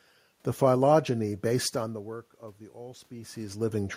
The phylogeny based on the work of the All-Species Living Tree